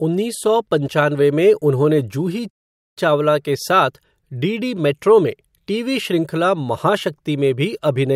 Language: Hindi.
उन्नीस सौ पंचानवे में उन्होंने जूही चावला के साथ डीडी मेट्रो में टीवी श्रृंखला महाशक्ति में भी अभिनय